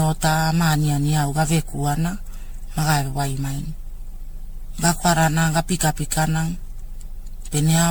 ama ani ani eau gave kuana, magave waimaina. Gakwarana gapikapikana, pene